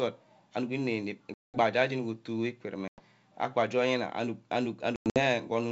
anuck inep-nep, bai ja-jenj ku utu iki-rumeh. Akwa aje oyina anuck nne ngo onor